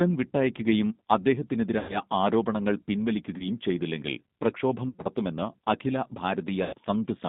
ഉടൻ വിട്ടയയ്ക്കുകയും അദ്ദേഹത്തിനെതിരായ ആരോപണങ്ങൾ പിൻവലിക്കുകയും ചെയ്തില്ലെങ്കിൽ പ്രക്ഷോഭം നടത്തുമെന്ന് അഖില ഭാരതീയ സന്ത്